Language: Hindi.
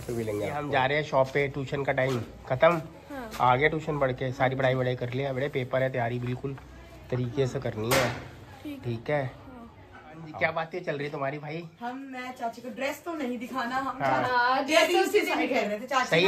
पे भी लेंगे हम जा रहे हैं शॉप पे ट्यूशन का टाइम ख़त्म आ गया ट्यूशन पढ़ के सारी पढ़ाई वढ़ाई कर लिया बड़े पेपर है तैयारी बिल्कुल तरीके से करनी है ठीक है हाँ। क्या बातें चल रही तुम्हारी भाई हम मैं चाची को ड्रेस तो नहीं दिखाना हम हाँ। ड्रेस हाँ, तो उसी कह रहे थे चाची सही